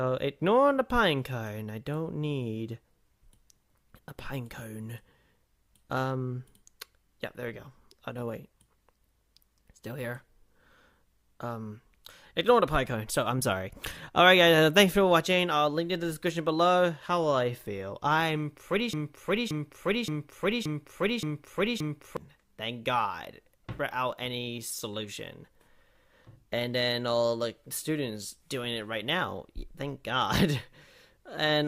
So ignoring the pine cone, I don't need a pine cone. Um, yeah, there we go. Oh, no, wait. Still here. Um, ignore the pie cone, so I'm sorry. Alright guys, uh, thanks for watching. I'll link in the description below. How will I feel? I'm pretty Thank God. Without any solution. And then all the students doing it right now. Thank God. And